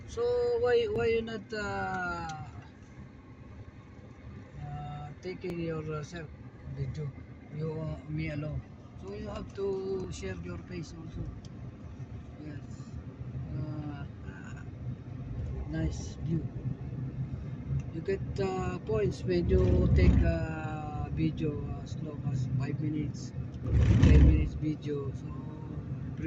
so why why you not uh, uh, taking yourself video you uh, me alone so you have to share your face also yes uh, uh nice view you get uh, points when you take a video as long as 5 minutes 10 minutes video so